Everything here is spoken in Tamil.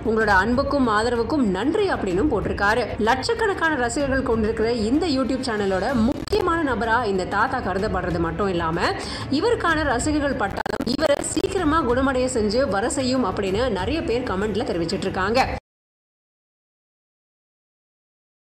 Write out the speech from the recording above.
உங்களோட அன்பு அன்புக்கும் ஆதரவுக்கும் நன்றி அப்படின்னு போட்டிருக்காரு லட்சக்கணக்கான ரசிகர்கள் கொண்டிருக்கிற இந்த யூடியூப் சேனலோட முக்கியமான நபரா இந்த தாத்தா கருதப்படுறது மட்டும் இல்லாம இவருக்கான ரசிகர்கள் பட்டாலும் இவரை சீக்கிரமா குணமடைய செஞ்சு வர செய்யும் அப்படின்னு நிறைய பேர் கமெண்ட்ல தெரிவிச்சிட்டு இருக்காங்க